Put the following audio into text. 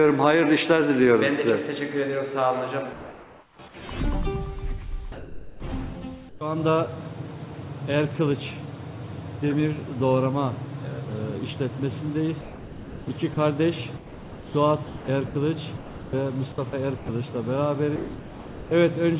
Hayırlı işler diliyorum ben size. Ben de çok teşekkür ediyorum. Sağ olun hocam. Şu anda el kılıç, demir doğrama işletmesindeyiz. İki kardeş Suat Erkılıç ve Mustafa Erkılıç'la beraberiz. Evet